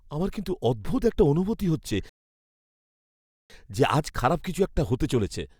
আমার কিন্তু অদ্ভুত একটা অনুভূতি হচ্ছে যে আজ খারাপ কিছু একটা হতে চলেছে।